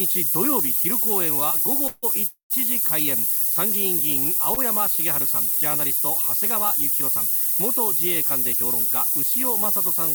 日土曜日昼公演は午後1時開演。参議院議員青山茂春さん、ジャーナリスト長谷川幸宏さん、元自衛官で評論家牛尾正人さん